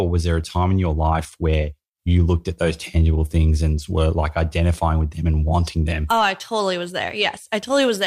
Or was there a time in your life where you looked at those tangible things and were like identifying with them and wanting them. Oh, I totally was there. Yes, I totally was